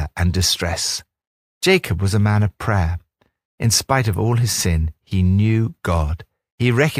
and distress. Jacob was a man of prayer. In spite of all his sin, he knew God. He